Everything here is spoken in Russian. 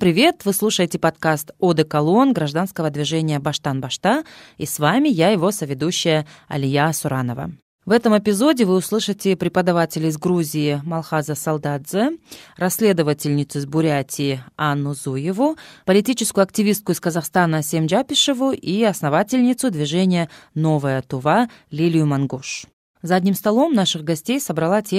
привет! Вы слушаете подкаст «Оде колонн» гражданского движения «Баштан-Башта» и с вами я, его соведущая Алия Суранова. В этом эпизоде вы услышите преподавателя из Грузии Малхаза Салдадзе, расследовательницу из Бурятии Анну Зуеву, политическую активистку из Казахстана Семджапишеву и основательницу движения «Новая Тува» Лилию Мангуш. За одним столом наших гостей собрала